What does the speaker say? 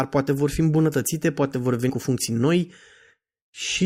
poate vor fi îmbunătățite, poate vor veni funcții noi și